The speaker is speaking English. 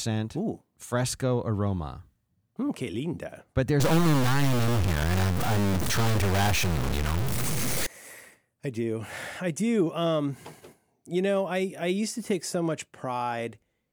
scent, Ooh. fresco aroma. Mm, que linda. But there's only nine in here, and I've, I'm trying to ration them, you know? I do. I do. Um, you know, I, I used to take so much pride